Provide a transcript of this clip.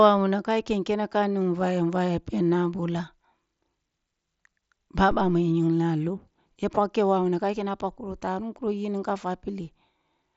wawana kha ken kene kha ning nvuah, nuaha ya penibo lah ba bami yinglina a loh, a pagh kowa wuni ya pagh kuro tarum ko yining ka fwah killi,